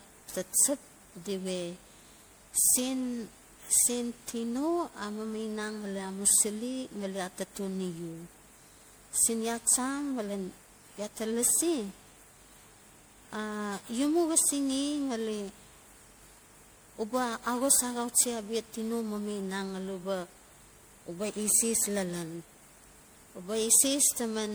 tachap di we sen sen tino a mamainang ngali amusili nga atatoni u? Sin ya cha malen ya ta lasi a u mu xasinge ngali u ba axas axachi abia tino mamainang ngali uba uba eses lalan. Uba eses taman